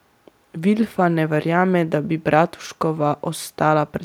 Vilfan ne verjame, da bi Bratuškova ostala